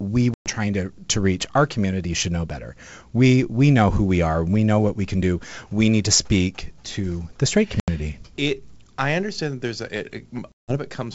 we were trying to to reach. Our community should know better. We we know who we are. We know what we can do. We need to speak to the straight community. It. I understand that there's a, it, of it comes